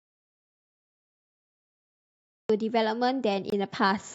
to development than in the past